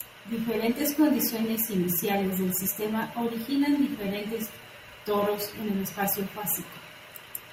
Diferentes condiciones iniciales del sistema originan diferentes toros en el espacio fásico.